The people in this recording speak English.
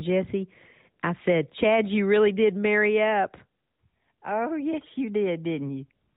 Jesse. I said, Chad, you really did marry up. Oh, yes, you did, didn't you?